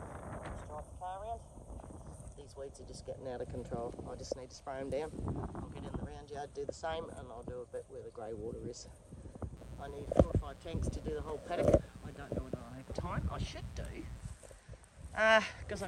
Let's drive the car around. These weeds are just getting out of control. I just need to spray them down. I'll get in the round yard, do the same, and I'll do a bit where the grey water is. I need four or five tanks to do the whole paddock. I don't know whether I have time. I should do, because ah, uh, I